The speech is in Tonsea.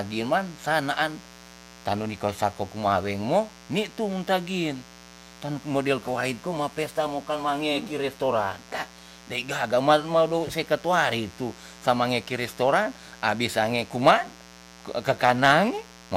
sa naan tanu niko sako kuma wemo ni tu muntagin kan model koai ko ma pesta mokan mange ki restoran dae gaga ma ma dong se katuari tu sa mange ki restoran abis sange kuman kekanange